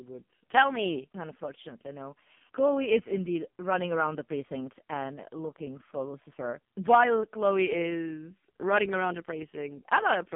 would tell me. Unfortunately, no. Chloe is indeed running around the precinct and looking for Lucifer. While Chloe is running around the precinct, Ella